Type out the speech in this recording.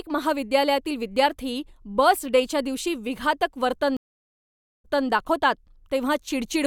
महाविद्यालयातील विद्यार्थी बस डेच्या दिवशी विघातक वर्तन दाखवतात तेव्हा चिडचिड